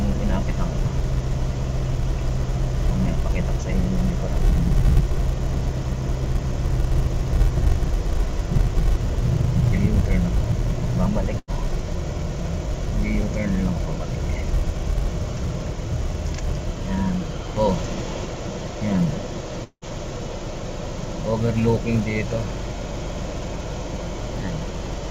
inapit ang mamaya pakita ko sa inyo yung likuran i-u-turn ako babalik ako i-u-turn lang ako babalik yan oh yan overlooking dito